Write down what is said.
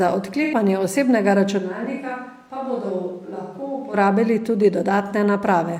Za odklepanje osebnega računalnika, pa bodo lahko uporabili tudi dodatne naprave.